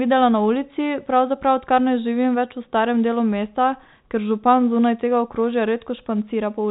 videla na ulici, pravzaprav odkar ne živim več v starem delu mesta, ker župan zunaj tega okrožja redko špancira po